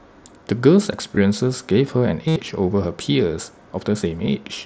the girl's experiences gave her an edge over her peers of the same age